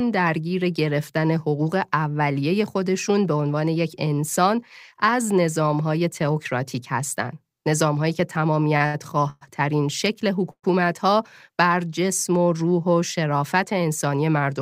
درگیر گرفتن حقوق اولیه خودشون به عنوان یک انسان از نظامهای تئوکراتیک هستند نظام هایی که تمامیت خواه ترین شکل حکومت ها بر جسم و روح و شرافت انسانی